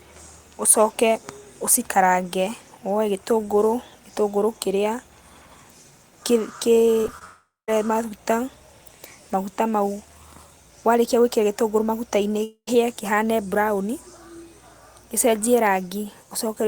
ũcoke ũcikarange, woye gĩtũngũrũ, gĩtũngũrũ kĩrĩa maguta, maguta mau, warĩkia gwĩkĩra gĩtũngũrũ maguta-inĩ, kĩhĩe kĩhane brown, gĩcenjie rangi ũcoke